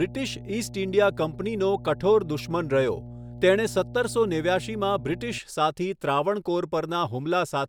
British East India કંપનીનો કઠોર દુશ્મન રહ્યો, તેણે સત્તરસો નેવ્યાશીમાં બ્રિટિશ સાથી ત્રાવણકોર પરના હુમલા સાથે